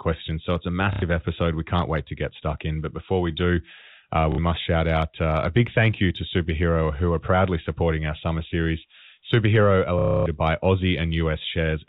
question. So it's a massive episode. We can't wait to get stuck in. But before we do, uh, must shout out uh, a big thank you to Superhero, who are proudly supporting our summer series. Superhero allows to buy Aussie and US shares